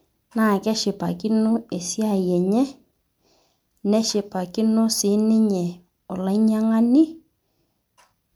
na keshipakino esiai enye, neshipakino sininye olainyiangani,